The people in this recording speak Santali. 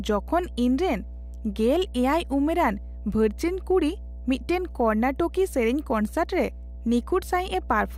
ᱡᱚᱠᱷᱚᱱ ᱤᱧᱨᱮᱱ ᱑᱗ ᱩᱢᱮᱨᱟᱱ ᱵᱷᱟᱹᱪᱟᱹᱧ ᱠᱩᱲᱤ ᱢᱤᱫᱴᱟᱝ ᱠᱚᱨᱱᱟᱴᱚᱠᱤ ᱥᱮᱨᱮᱧ ᱠᱚᱱᱥᱟᱨᱴ ᱨᱮ ᱱᱤᱠᱷᱩᱴ ᱥᱟᱹᱦᱤᱡᱮ ᱯᱟᱨᱯᱷᱚᱨᱢ